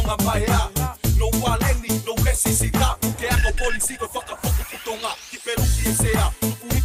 sigo whaka whakakotonga Ki peru ki e sea, tuku i